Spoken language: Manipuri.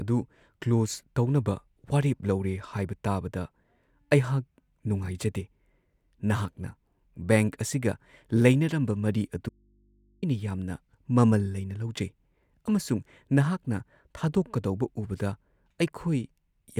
ꯑꯗꯨ ꯀ꯭ꯂꯣꯁ ꯇꯧꯅꯕ ꯋꯥꯔꯦꯞ ꯂꯧꯔꯦ ꯍꯥꯏꯕ ꯇꯥꯕꯗ ꯑꯩꯍꯥꯛ ꯅꯨꯡꯉꯥꯏꯖꯗꯦ ꯫ ꯅꯍꯥꯛꯅ ꯕꯦꯡꯛ ꯑꯁꯤꯒ ꯂꯩꯅꯔꯝꯕ ꯃꯔꯤ ꯑꯗꯨ ꯑꯩꯈꯣꯏꯅ ꯌꯥꯝꯅ ꯃꯃꯜ ꯂꯩꯅ ꯂꯧꯖꯩ ꯑꯃꯁꯨꯡ ꯅꯍꯥꯛꯅ ꯊꯥꯗꯣꯛꯀꯗꯧꯕ ꯎꯕꯗ ꯑꯩꯈꯣꯏ